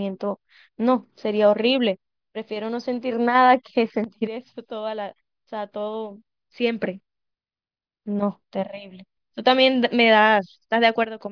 sufrimiento. No, sería horrible. Prefiero no sentir nada que sentir eso toda la, o sea, todo siempre. No, terrible. Tú también d- me das, estás de acuerdo